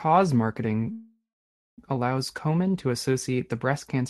Cause marketing allows Komen to associate the breast cancer